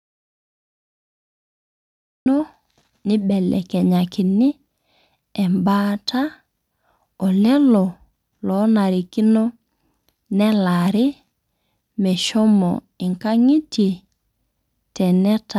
nibelekenyakini ebaata olelo loonarikino nee lari meshomo inkang'itie tenataa